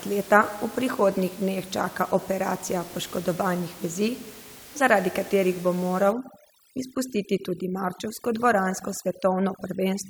atleta v prihodnjih dneh čaka operacija poškodovanih vezi, zaradi katerih bo moral izpustiti tudi marčevsko dvoransko svetovno prvenstvo